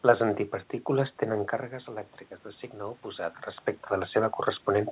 Les antipartícules tenen càrregues elèctriques de signe oposat respecte de la seva corresponent